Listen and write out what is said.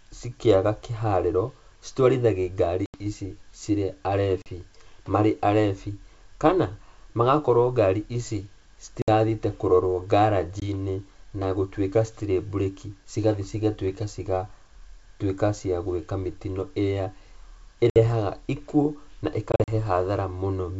cikĩaga kĩharĩro, citwarithagia ngari marĩ arebi, kana magakorwo ngari ici citirathiĩte kũrorwo ngaranji-inĩ na gũkorwo citirĩ mburĩki, cigathiĩ cigatuĩka ciagũĩka mĩtino ĩrĩa ĩrehaga ikuũ, na ĩkarehe hathara nene